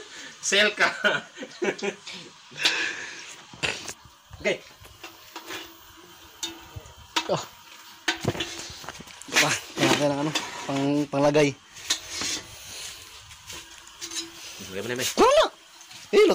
silka. okay. Oh. Diba? Kailangan ng ano? Pang, panglagay. Lagay mo na, May. Ano na? Eh,